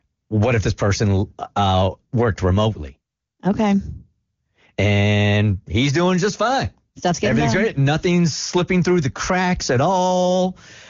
What if this person uh, worked remotely? Okay. And he's doing just fine. Stuff's getting Everything's done. great. Nothing's slipping through the cracks at all.